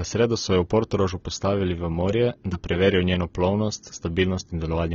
sredo so jo v Portorožu postavili v morje, da preverijo njeno plovnost, stabilnost in delovanje